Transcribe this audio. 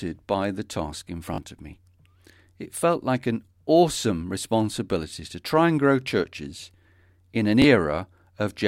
by the task in front of me. It felt like an awesome responsibility to try and grow churches in an era of